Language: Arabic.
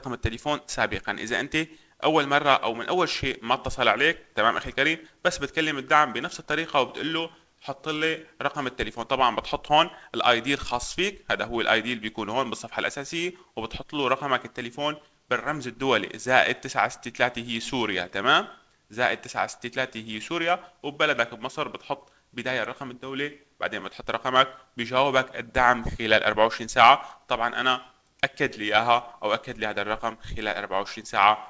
رقم التليفون سابقا اذا انت اول مره او من اول شيء ما اتصل عليك تمام اخي الكريم بس بتكلم الدعم بنفس الطريقه وبتقول له حط لي رقم التليفون طبعا بتحط هون الاي دي الخاص فيك هذا هو الاي دي اللي بيكون هون بالصفحه الاساسيه وبتحط له رقمك التليفون بالرمز الدولي زائد 963 هي سوريا تمام زائد 963 هي سوريا وبلدك بمصر بتحط بداية الرقم الدولي بعدين بتحط رقمك بجاوبك الدعم خلال 24 ساعة طبعا أنا أكد لي إياها أو أكد لي هذا الرقم خلال 24 ساعة